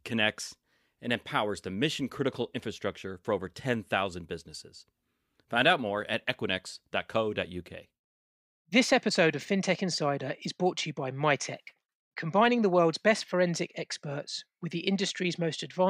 connects, and empowers the mission critical infrastructure for over 10,000 businesses. Find out more at equinix.co.uk. This episode of FinTech Insider is brought to you by Mitek Combining the world's best forensic experts with the industry's most advanced